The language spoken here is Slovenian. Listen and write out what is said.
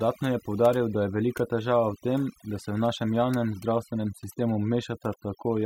Dodatno je poudaril, da je velika težava v tem, da se v našem javnem zdravstvenem sistemu mešata tako